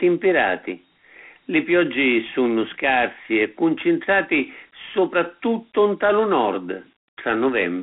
timpirati. Li pioggi sunnu scarsi e cuncintrati supratuttu nta lu Nord, tra nuvembri